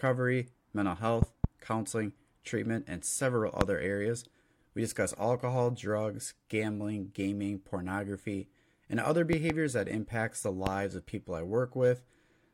recovery, mental health, counseling, treatment, and several other areas. We discuss alcohol, drugs, gambling, gaming, pornography, and other behaviors that impacts the lives of people I work with,